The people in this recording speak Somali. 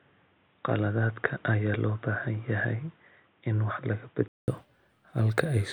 Qaladaadka ayaa loo baahan yahay in wax laga beddelo halka ay